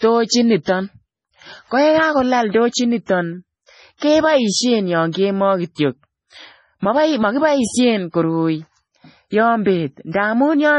tochiit nitoon ko ye kakolal tochiit nitoon ii kebaisheen yaan kemoi kityoi makibaisheen koroi yaan beet ndamuun yaan